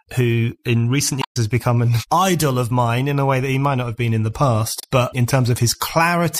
who in recent years has become an idol of mine in a way that he might not have been in the past, but in terms of his clarity